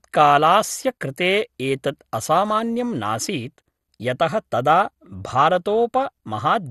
तत्कालास्य कृते एतत् असामान्यं नासीत् यतः तदा भारतोपमहाद्वीपस्य